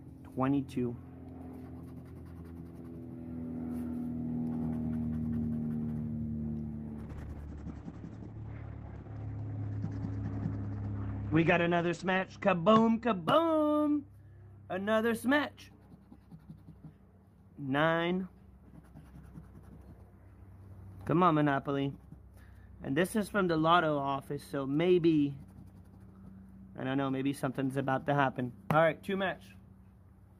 22. We got another smash. Kaboom, kaboom. Another smash. Nine. Come on, Monopoly. And this is from the lotto office, so maybe, I don't know, maybe something's about to happen. All right, two match.